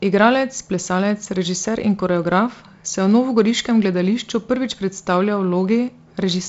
igralec, plesalec, režiser in koreograf, se v novogoriškem gledališču prvič predstavlja v vlogi